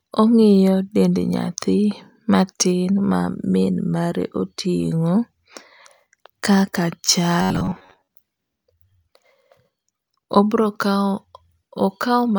ong'iyo dend nyathi matin ma min mare oting'o kaka chalo. Obro kawo okaw